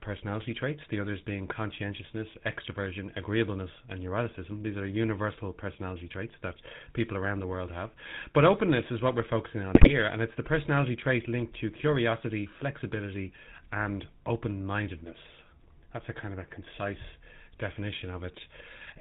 personality traits, the others being conscientiousness, extroversion, agreeableness, and neuroticism. These are universal personality traits that people around the world have. But openness is what we're focusing on here, and it's the personality trait linked to curiosity, flexibility, and open mindedness. That's a kind of a concise definition of it.